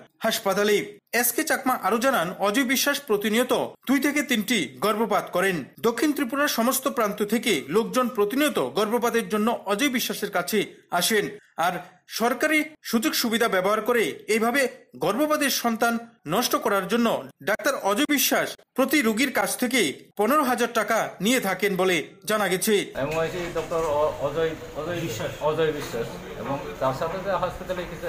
হাসপাতালে S K Chakma আরো জানান অজয় বিশ্বাস প্রতিনিয়ত দুই থেকে তিনটি গর্ভপাত করেন দক্ষিণ ত্রিপুরার সমস্ত প্রান্ত থেকে লোকজন প্রতিনিয়ত গর্ভপাতের জন্য অজয় বিশ্বাসের কাছে আসেন আর সরকারি সুযোগ সুবিধা ব্যবহার করে এইভাবে গর্ভপাতের সন্তান নষ্ট করার জন্য ডাক্তার অজয় বিশ্বাস প্রতি রোগীর কাছ থেকে পনেরো হাজার টাকা নিয়ে থাকেন বলে জানা গেছে অজয় অজয় বিশ্বাস এবং তার সাথে হসপিটালে কিছু